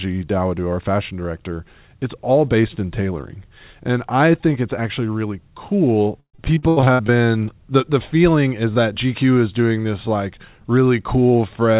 dawodu our fashion director it's all based in tailoring and i think it's actually really cool people have been the the feeling is that GQ is doing this like really cool, fresh,